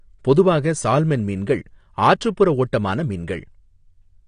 பொதுவாக சால்மென் மீன்கள் ஆற்றுப் புறஓட்டமான மீன்கள்.